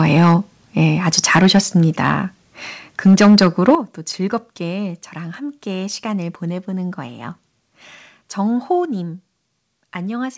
거예요. 예, 아주 잘 오셨습니다. 긍정적으로 또 즐겁게 저랑 함께 시간을 보내보는 거예요. 정호님. 안녕하세요.